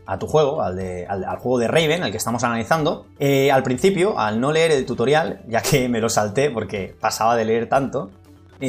a tu juego, al, juego de Raven, el que estamos analizando, eh, al principio, al no leer el tutorial, ya que me lo salté porque pasaba de leer tanto,